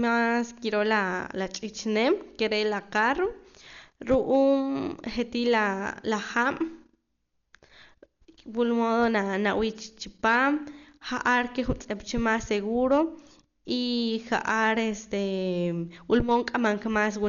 mas kiroo la ch'iich' nim ke re' la carro ru'uum je' tii la hab' wulmood nawii' chipaam ja'ar ke juntz'ep cha mas seguro y ja'ar este wulmood k'amam ka mas